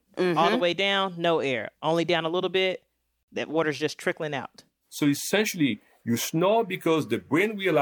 Mm-hmm. All the mm-hmm. way down, no air. Only down a little bit, that water's just trickling out. So essentially, you snore because the brain